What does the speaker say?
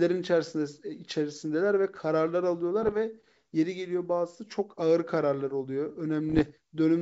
içerisinde e, içerisindeler ve kararlar alıyorlar ve yeri geliyor bazısı çok ağır kararlar oluyor. Önemli dönüm